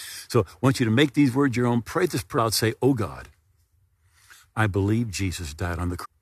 So I want you to make these words your own. Pray this prayer loud. Say, Oh God, I believe Jesus died on the